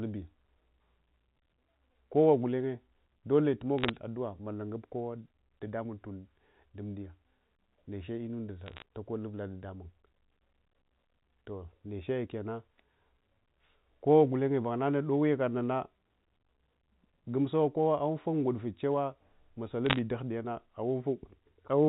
lub bi kowa gulenye dole tumogol adduwa malungub kowa dedamung tund dumdiya neche lnunda takodul uvula dadamung toh neche kenna kowa gulenye nana dow yakadnana gumsawa kowa awunfun ngudufe chewa masalubi dagndiyana awunfun ngudufe awufun